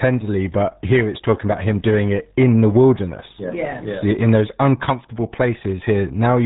tenderly. But here it's talking about him doing it in the wilderness. Yeah. yeah. yeah. So in those uncomfortable places here, now